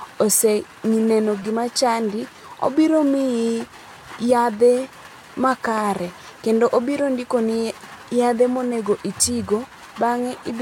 oseneno gima chandi obiro miyi yadhe makare kendo obiro ndikoi yadhe monego itigo bange